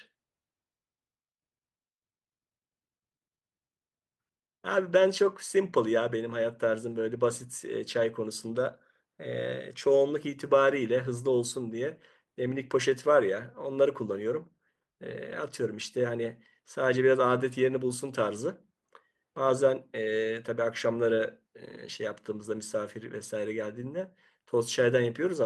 Abi ben çok simple ya benim hayat tarzım böyle basit e, çay konusunda. E, çoğunluk itibariyle hızlı olsun diye demlik poşet var ya onları kullanıyorum. E, atıyorum işte hani sadece biraz adet yerini bulsun tarzı. Bazen e, tabii akşamları e, şey yaptığımızda misafir vesaire geldiğinde toz çaydan yapıyoruz